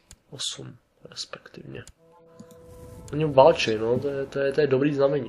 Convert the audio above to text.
osm, respektivně. Oni válčí, no, to je, to, je, to je dobrý znamení.